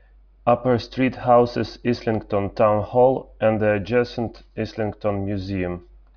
Upper Street houses Islington Town Hall, and the adjacent Islington Museum.